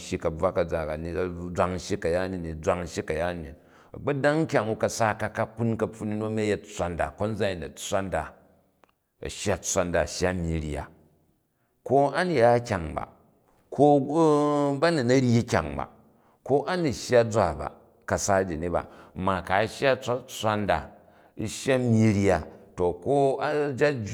shyi ka̱bvwa ka̱za ni, zwang shyi ka ya ni ni, zwang shyi kaya ni ni. A̱gbodang kyang u ka̱sa ka kum ka̱pfun in nu a̱ni a̱yet tsswa nda, konzan a̱yiu a̱ tsswa nda a shya tssiva nda, a̱ shya myyi rya. Ko a̱n ya kyang ba, ko ba ni na ryi kyang ba, ko a ni shya zwa ba kasa ji ui ba, ma ku̱ a shya tsswa nda, u̱ shya myyi rga to ko a̱jajwu